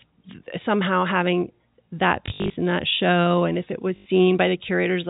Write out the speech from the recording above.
somehow having that piece in that show and if it was seen by the curators